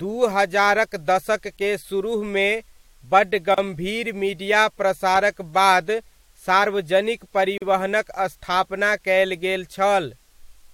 दू हजारक दशक केर सुरुहमे बड्ड गम्भीर मीडिया प्रसारक बाद सार्वजनिक परिवहनक स्थापना कयल गेल छल।